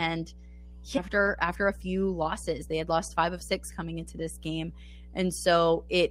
and after after a few losses, they had lost five of six coming into this game, and so it